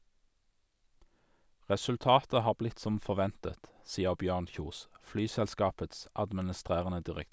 Resultatet har blitt som forventet, sier Bjørn Kjos, flyselskapets administrerende direktør.